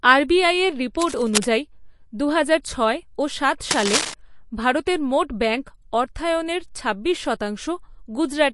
RBI এর report অনুযায়ী, দু হাজার ছয় ও সাত সালে, ভারতের মোট ব্যাংক অর্থায়নের ছাব্বিশ শতাংশ গুজরাটে